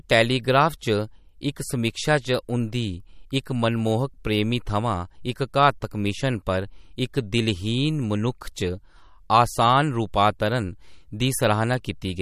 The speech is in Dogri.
टैलीग्राफ च इक समीक्षा च उं`दी "इक मनमोहक प्रेमी थमां इक घातक मिशन पर इक दिलहीन मनुक्ख च आसान रूपांतरण" दी सराह्‌ना कीती